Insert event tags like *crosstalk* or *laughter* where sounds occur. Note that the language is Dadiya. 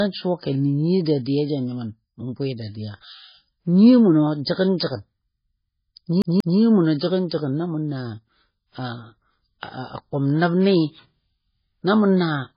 a suwa kel nən nyiyo dadiyai ja nyimən mʊ bwe dadiya. Nyiyo mʊnɔ jəgən jəgən nyiyo mʊnɔ jəgən jəgən na mʊna *hesitation* a kʊm nəbni, na